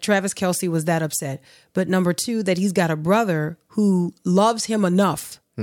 Travis Kelce was that upset, but number two, that he's got a brother who loves him enough